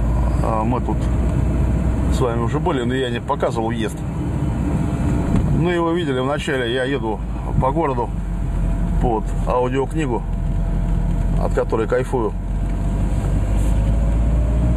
А, мы тут с вами уже были, но я не показывал въезд. Ну и вы видели, вначале я еду по городу под аудиокнигу, от которой кайфую.